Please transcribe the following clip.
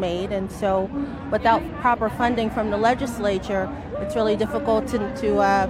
made. And so without proper funding from the legislature, it's really difficult to, to uh,